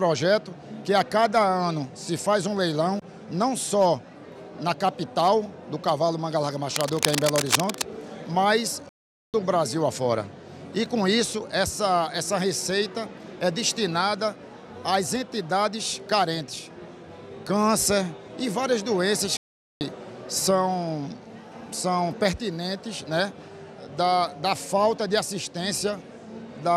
projeto que a cada ano se faz um leilão, não só na capital do cavalo Mangalarga Machador, que é em Belo Horizonte, mas o Brasil afora. E com isso, essa, essa receita é destinada às entidades carentes, câncer e várias doenças são, são pertinentes né, da, da falta de assistência,